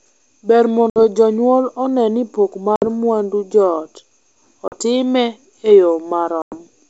Ber mondo jonyuol onee ni pok mar mwandu joot otime e yoo marom.